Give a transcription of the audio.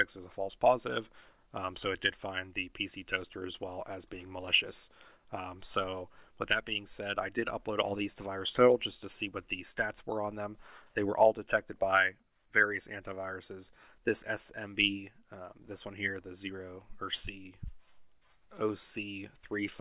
fix is a false positive, um, so it did find the PC toaster as well as being malicious. Um, so with that being said, I did upload all these to VirusTotal just to see what the stats were on them. They were all detected by various antiviruses. This SMB, um, this one here, the zero or C,